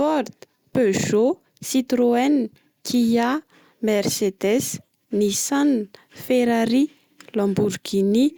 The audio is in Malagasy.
ford, Peugeot, Citroën, kia, Mercedes, nissan, Ferrari, Lamborghini,